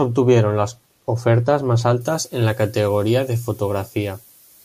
obtuvieron las ofertas más altas en la categoría de fotografía.